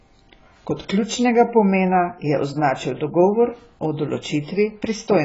Kot ključnega pomena je označil dogovor o določitvi